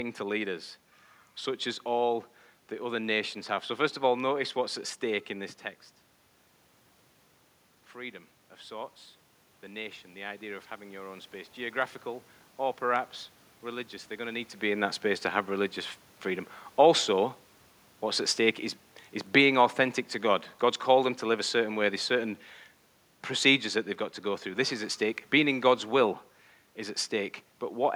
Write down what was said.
to lead us, such as all the other nations have. So, first of all, notice what's at stake in this text freedom of sorts, the nation, the idea of having your own space, geographical or perhaps religious. They're going to need to be in that space to have religious freedom. Also, what's at stake is, is being authentic to God. God's called them to live a certain way, there's certain procedures that they've got to go through. This is at stake. Being in God's will is at stake. But what